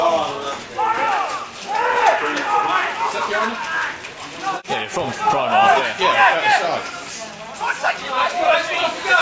Yeah, from Primark, yeah. Yeah, better